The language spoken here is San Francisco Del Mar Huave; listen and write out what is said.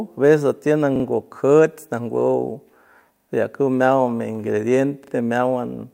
veces tiene nangocuts nangou meacut meaguan ingredientes meaguan